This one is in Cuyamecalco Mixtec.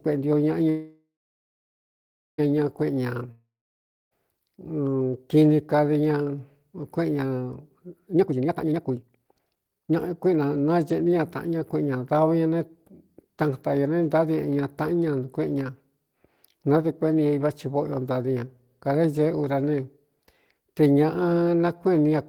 kueꞌentio ñaꞌa ña ña kuéꞌen ñā kini kade ña kueꞌen ñā ñá kui ī nī ñá taꞌan ña ñá ku i ña kuéꞌen nā naeꞌní ña tāꞌan ñá kueꞌen ñā dāva ña ne tanta ña ne é ntaá di ꞌn ña taꞌan ña kuéꞌen ña nade kuéni ña i vá chi vóꞌyo ntadí ña kada ñee ura ne te ñāꞌa nakuéꞌe ní ña